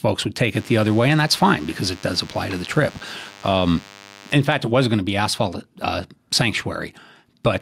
folks would take it the other way, and that's fine because it does apply to the trip. Um, in fact, it was going to be Asphalt uh, Sanctuary, but